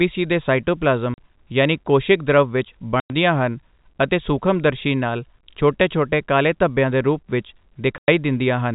RBC ਦੇ cytoplasm ਯਾਨੀ ਕੋਸ਼ਿਕ ਦ੍ਰਵ ਵਿੱਚ ਬਣਦੀਆਂ ਹਨ ਅਤੇ ਸੂਖਮਦਰਸ਼ੀ ਨਾਲ ਛੋਟੇ ਛੋਟੇ ਕਾਲੇ ਧੱਬਿਆਂ ਦੇ ਰੂਪ ਵਿੱਚ ਦਿਖਾਈ ਦਿੰਦੀਆਂ